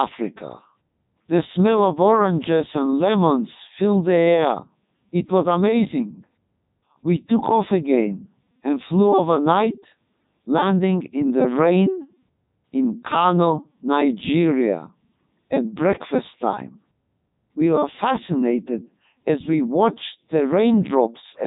Africa. The smell of oranges and lemons filled the air. It was amazing. We took off again and flew overnight, landing in the rain in Kano, Nigeria at breakfast time. We were fascinated as we watched the raindrops